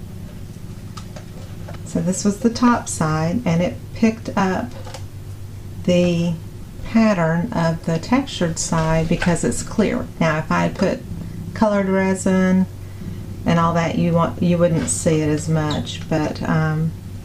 So this was the top side and it picked up the pattern of the textured side because it's clear. Now if I had put colored resin and all that, you want you wouldn't see it as much. But um,